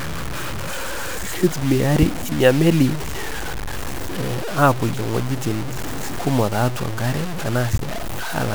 keitumiarii inia melii apoiyee nghojitin kumoo taatua nkaree tanaa sii alang